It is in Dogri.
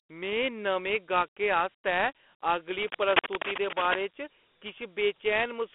में नमें गाह्कै आस्तै अगली प्रस्तुति दे बारे च किश बेचैन